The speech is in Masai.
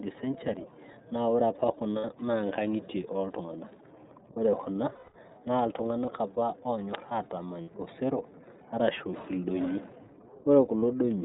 century naa ore apa kuna naa nkang'itie oltung'anak ore kuna naa iltung'anak apa onyorr atamany osero arashu ildonyiok ore kulo donyio